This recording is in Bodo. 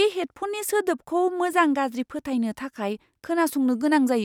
हेडफ'ननि सोदोबखौ मोजां गाज्रि फोथायनो थाखाय खोनासंनो गोनां जायो!